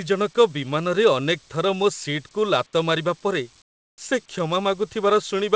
ଜଣକ ବିମାନରେ ଅନେକ ଥର ମୋ ସିଟ୍‌କୁ ଲାତ ମାରିବା ପରେ ସେ କ୍ଷମା ମାଗୁଥିବାର ଶୁଣିବା